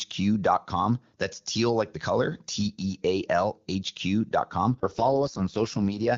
tealhq.com. That's teal like the color, T E A L H Q.com, or follow us on social media